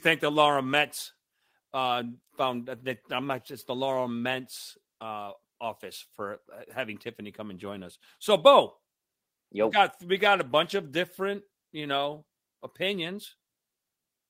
thank the Laura Metz uh, found uh, that I'm not just the Laura Metz uh, office for uh, having Tiffany come and join us. So Bo, we got we got a bunch of different you know opinions.